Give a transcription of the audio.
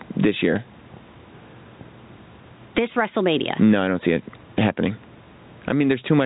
this year. This WrestleMania. No, I don't see it happening. I mean, there's too